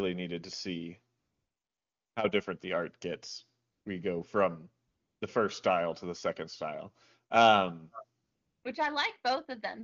needed to see how different the art gets, we go from the first style to the second style. Um, Which I like both of them.